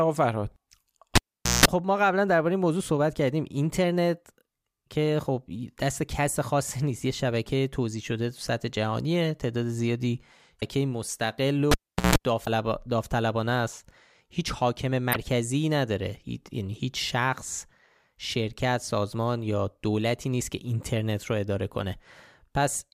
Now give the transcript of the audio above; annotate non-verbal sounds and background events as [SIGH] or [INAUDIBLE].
آقا فرهاد خب ما قبلا درباره موضوع صحبت کردیم اینترنت که خب دست کس خاصی [LAUGHS] نیست یه شبکه توضیح شده تو سطح جهانیه تعداد زیادی شبکه مستقل داوطلبانه است هیچ حاکم مرکزی نداره یعنی هیچ شخص شرکت سازمان یا دولتی نیست که اینترنت رو اداره کنه پس